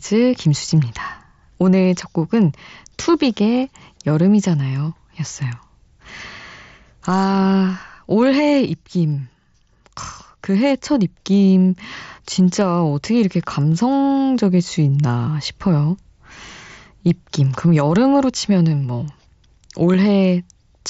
김수지입니다. 오늘 첫 곡은 투빅의 여름이잖아요 였어요. 아 올해 입김 그 해 첫 입김 진짜 어떻게 이렇게 감성적일 수 있나 싶어요. 입김 그럼 여름으로 치면은 뭐 올해